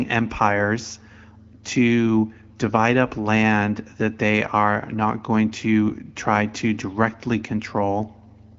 empires to divide up land that they are not going to try to directly control